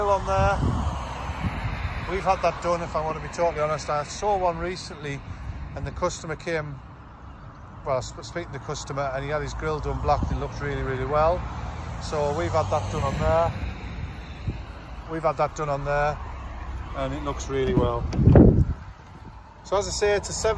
on there. We've had that done if I want to be totally honest. I saw one recently and the customer came well, speaking to the customer and he had his grill done black and it looked really, really well. So we've had that done on there. We've had that done on there and it looks really well. So as I say, it's a seven